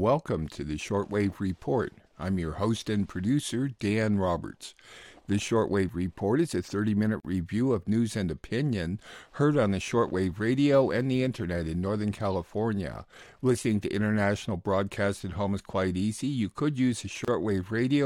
Welcome to the Shortwave Report. I'm your host and producer, Dan Roberts. The Shortwave Report is a 30 minute review of news and opinion heard on the shortwave radio and the internet in Northern California. Listening to international broadcasts at home is quite easy. You could use a shortwave radio